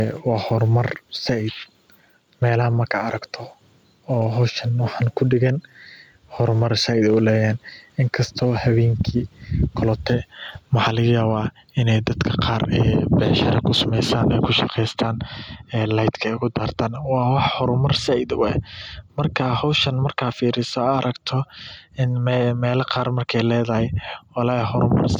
wa hormar said malaha marka argto, oo xoshan waxan ku dagan wa xormar said lahay inkastoh hawanki oklata wax laga yaba ina dadka qar bacshira ku samastan ah ku shaqastan ah laydka ku dartan wa xormar said ah marka xoshan marka firisoh wax argto in mal qar aya ladahay xormaar